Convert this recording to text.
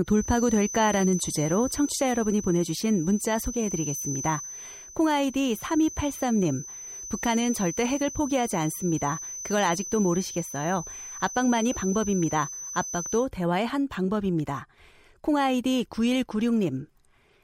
돌파구 될까라는 주제로 청취자 여러분이 보내주신 문자 소개해드리겠습니다. 콩아이디 3283님. 북한은 절대 핵을 포기하지 않습니다. 그걸 아직도 모르시겠어요. 압박만이 방법입니다. 압박도 대화의 한 방법입니다. 콩아이디 9196님.